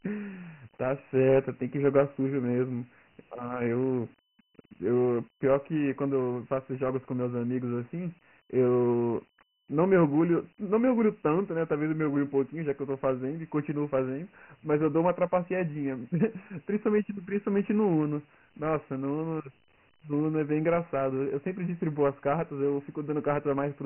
Tá certo, tem que jogar sujo mesmo. Ah, eu. Eu, pior que quando eu faço jogos com meus amigos assim, eu não me orgulho, não me orgulho tanto, né? Talvez eu me orgulhe um pouquinho, já que eu tô fazendo e continuo fazendo, mas eu dou uma trapaceadinha. Principalmente, principalmente no Uno. Nossa, no Uno, no Uno é bem engraçado. Eu sempre distribuo as cartas, eu fico dando carta a mais pros